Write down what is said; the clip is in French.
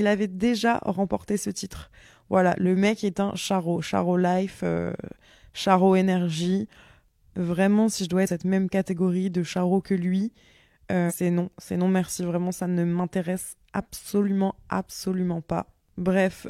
avait déjà remporté ce titre. Voilà, le mec est un Charo. Charo Life, euh, Charo Energy. Vraiment, si je dois cette même catégorie de Charo que lui, euh, c'est non. C'est non, merci. Vraiment, ça ne m'intéresse absolument, absolument pas. Bref,